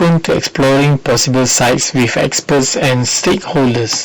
to exploring possible sites with experts and stakeholders